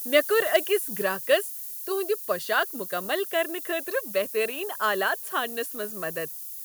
مےٚ کوٚر أکس گراكس تِہند پوشاک مکمل کرنہٕ خٲطرٕ بہترین آلات ژھانڈنس منٛز مدتھ،